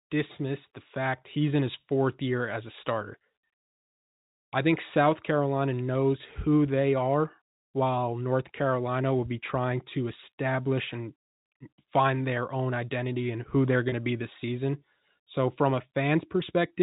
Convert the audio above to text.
dismiss the fact he's in his fourth year as a starter. I think South Carolina knows who they are, while North Carolina will be trying to establish and find their own identity and who they're going to be this season. So, from a fan's perspective,